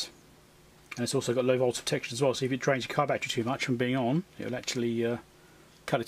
And it's also got low voltage protection as well, so if it drains your car battery too much from being on, it'll actually uh, cut